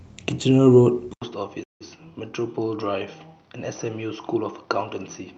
Kitchener Road Post Office Metropole Drive and S M U School of Accountancy